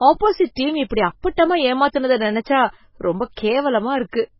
opposite team இப்படி அப்பட்டமா ஏமாத்துனத நினைச்சா ரொம்ப கேவலமா இருக்கு